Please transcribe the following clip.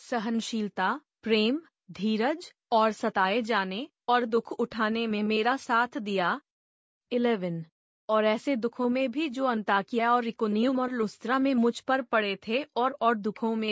सहनशीलता प्रेम धीरज और सताए जाने और दुख उठाने में मेरा साथ दिया इलेवन और ऐसे दुखों में भी जो अंताकिया और रिकोनियम और लुस्त्रा में मुझ पर पड़े थे और और दुखों में